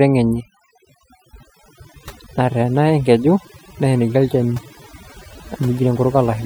enye, nateena enkeju, neeniki olchani, amu eji tenkutuk oolshumpa